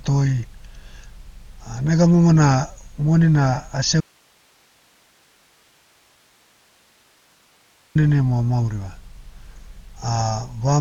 toi, nega momo na, moni na, asia aniani amo amauriva.